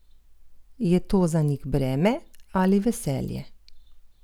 Je to za njih breme ali veselje?